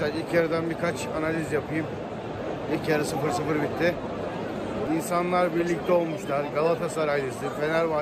ilk yarıdan birkaç analiz yapayım. İlk yarı 0-0 bitti. İnsanlar birlikte olmuşlar. Galatasaraylısı,